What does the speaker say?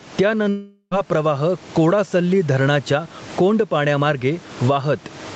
त्यानंतर हा प्रवाह कोडासल्ली धरणाच्या कोंडपाण्यामार्गे वाहत